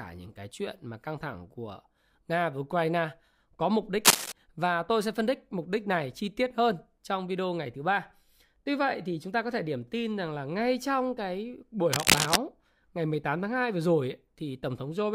những cái chuyện mà căng thẳng của Nga và Ukraine có mục đích và tôi sẽ phân tích mục đích này chi tiết hơn trong video ngày thứ ba. Tuy vậy thì chúng ta có thể điểm tin rằng là ngay trong cái buổi họp báo ngày 18 tháng 2 vừa rồi thì Tổng thống Joe